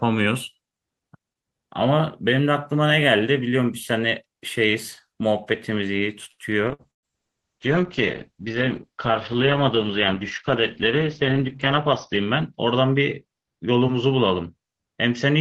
yapamıyoruz. Ama benim de aklıma ne geldi? Biliyorum biz hani şeyiz, muhabbetimiz iyi tutuyor. Diyorum ki bize karşılayamadığımız yani düşük adetleri senin dükkana paslayayım ben. Oradan bir yolumuzu bulalım. Hem sen